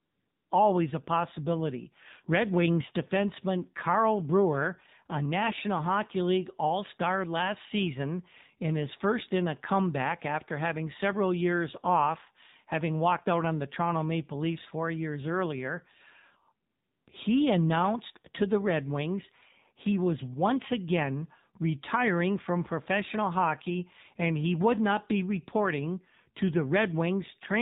always a possibility. Red Wings defenseman Carl Brewer, a National Hockey League All Star last season, in his first in a comeback after having several years off, having walked out on the Toronto Maple Leafs four years earlier, he announced to the Red Wings he was once again retiring from professional hockey and he would not be reporting to the Red Wings training